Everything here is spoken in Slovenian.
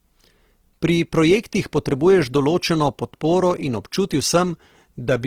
Pri projektih potrebuješ določeno podporo in občutil sem, da